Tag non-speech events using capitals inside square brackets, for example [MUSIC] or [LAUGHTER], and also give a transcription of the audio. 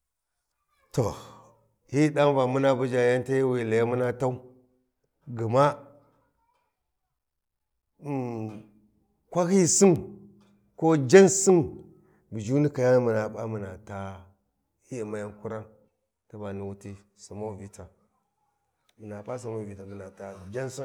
To hyi ɗa Va muna buja yan tahyiyi wi layi muna tau gma um kwahijisin ko jansin bu ʒhuni kayani muna pa muna taa hyi ummayan kuran ta ba ni wuti samavita [NOISE] muna ɓa samoviti muna taa janasi